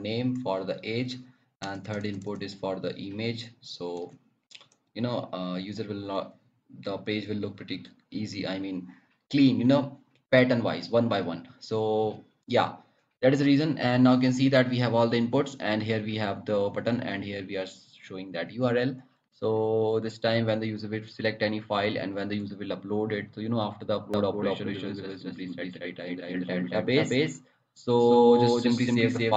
name for the age and third input is for the image so you know uh, user will not the page will look pretty easy I mean clean you know pattern wise one by one so yeah that is the reason and now you can see that we have all the inputs and here we have the button and here we are showing that url so this time when the user will select any file and when the user will upload it so you know after the upload operation we will just simply set the data in the real-time database so just simply save the